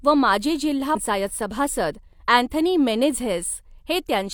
व माजी जिल्हा पंचायत सभासद अँथनी मेनेझेस हे त्यांच्या